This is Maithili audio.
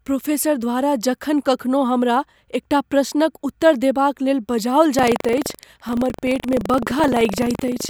प्रोफेसर द्वारा जखन कखनो हमरा एकटा प्रश्नक उत्तर देबाक लेल बजाओल जाइत अछि हमर पेटमे बग्घा लागि जाइत अछि।